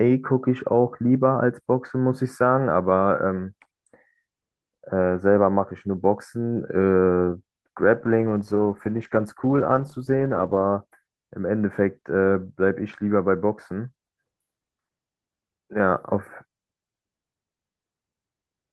gucke ich auch lieber als Boxen, muss ich sagen, aber ähm, äh, selber mache ich nur Boxen. Äh, Grappling und so finde ich ganz cool anzusehen, aber im Endeffekt äh, bleibe ich lieber bei Boxen. Ja, auf,